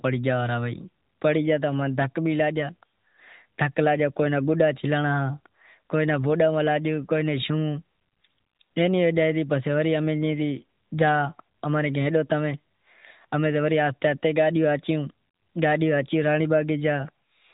پڑی گیا پرہا پڑی گیا تو دھک بھی لاگیا تو کوئی نا گوڈا چھلانڑا تو کوئی شوں پسے امیں آہستے آہستے گاڈیوں ہاکیوں، پسے رانڑی باغے گیا